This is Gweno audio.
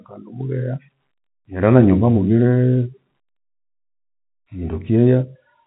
kandumbureya. Mira na nyumba mwighiree kindo kyeyeya